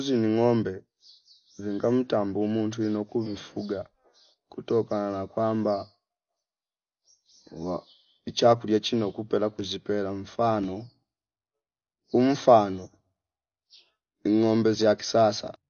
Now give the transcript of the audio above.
ni ngombe zi nkamta mbumu twino kuvifuga kutokana na kwamba waa ichakulia chino kupela kuzipela mfano umfano ngomba za kisasa